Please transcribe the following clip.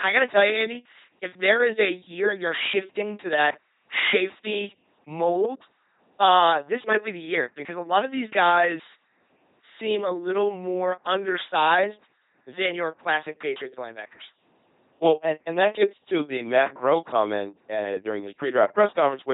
I got to tell you, Andy, if there is a year you're shifting to that – Shafty mold, uh, this might be the year because a lot of these guys seem a little more undersized than your classic Patriots linebackers. Well, and, and that gets to the Matt Groh comment uh, during his pre draft press conference